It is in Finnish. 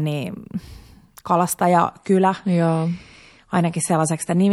pieni kalastajakylä. Joo. Ainakin sellaiseksi sitä